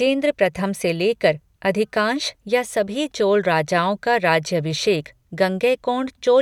राजेंद्र प्रथम से ले कर अधिकांश या सभी चोल राजाओं का राज्याभिषेक गंगैकोंड